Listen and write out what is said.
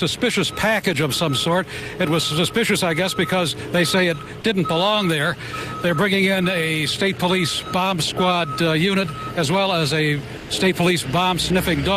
suspicious package of some sort. It was suspicious, I guess, because they say it didn't belong there. They're bringing in a State Police Bomb Squad uh, unit as well as a State Police bomb sniffing dog